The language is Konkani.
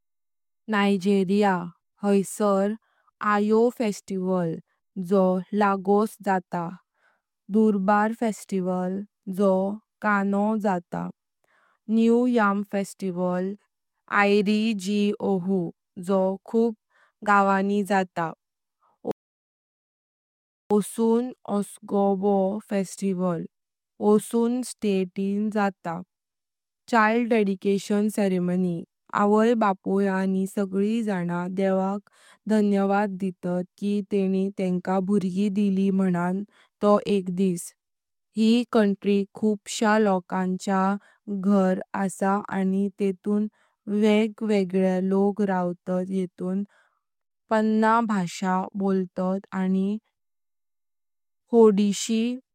नायजेरिया। हैसर एयो फेस्टिवल: जो लागोस जाता। दुर्बार फेस्टिवल: जो कानो जाता। New yam festival (Iri Ji Ohu): जो खूप गावानी जाता। ओसुन-ओसोग्बो फेस्टिवल: ओसुन स्टेट जाता। चाइल्ड डेडिकेशन सेरेमनी: अवाई बापुई आनी सगळी जनाई देवा धन्यवाद दितात कि तेनी तेंका भुर्गी दिली मानन तो दिस। यी कंट्री खूप श्या लोकांचा घर आसा आनी तेतून वेगवेगळे लोक रवतात येतून पण्ना भाषा बोलटय, आनी हाडित्शी